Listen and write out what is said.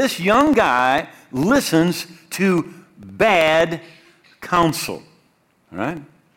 young guy listens to bad counsel. All right?